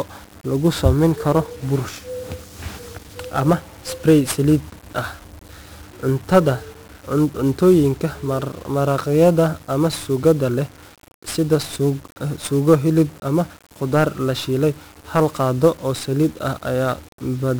lagu sameyn karo burush, ama spray saliid ah. Cuntooyinka maraqyada ama suugada leh, sida suugo hilib ama khudaar la shiilay, hal qaado oo saliid ah ayaa badanaa